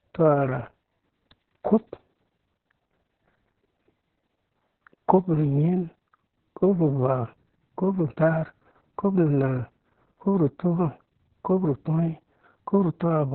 tɔrha kop kopru nyinkop ru uvaa kop ru untaar kop ru unaa kop ru untɔɔ kop ru utɔnyin kop ru utɔvaa